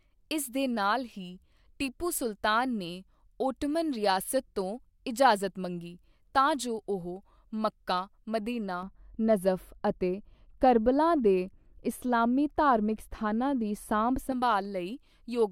ਇਸ ਦੇ ਨਾਲ ਹੀ, ਟੀਪੂ ਸੁਲਤਾਨ ਨੇ ਓਟੋਮੈਨ ਰਿਆਸਤ ਤੋਂ ਇਜਾਜ਼ਤ ਮੰਗੀ ਤਾਂ ਜੋ ਉਹ ਮੱਕਾ, ਮਦੀਨਾ, ਨਜਫ਼ ਅਤੇ ਕਰਬਲਾ ਦੇ ਇਸਲਾਮੀ ਧਾਰਮਿਕ ਸਥਾਨਾਂ ਦੀ ਸਾਂਭ ਸੰਭਾਲ ਲਈ